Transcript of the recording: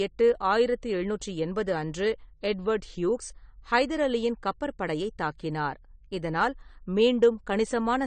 எட்டு, ஆயிரத்து எழுநூற்று எண்பது அன்று, எட்வர்ட் ஹியூக்ஸ் ஹைதர் அலியின் கப்பற்படையைத் தாக்கினார், இதனால் மீண்டும் கணிசமான